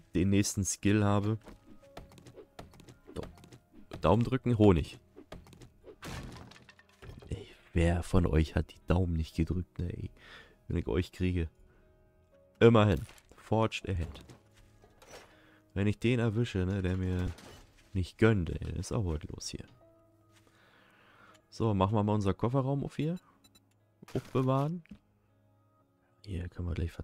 den nächsten Skill habe. So. Daumen drücken, Honig. Ey, wer von euch hat die Daumen nicht gedrückt, ne? ey? Wenn ich euch kriege. Immerhin. Forged ahead. Wenn ich den erwische, ne, der mir nicht gönnt, ey, ist auch heute los hier. So, machen wir mal unser Kofferraum auf hier. Aufbewahren. Hier können wir gleich